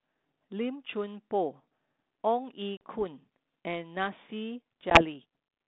Lim Chuan Poh Ong Ye Kung and Nasir Jalil